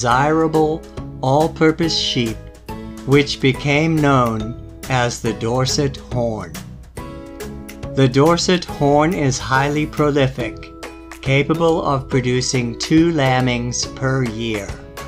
desirable all-purpose sheep which became known as the Dorset horn. The Dorset horn is highly prolific, capable of producing two lambings per year.